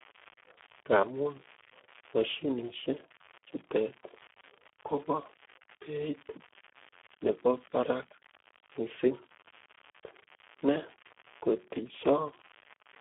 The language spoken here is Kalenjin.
ngamun moshinishek chutet Kobo beit nebo barak missing ne kotisom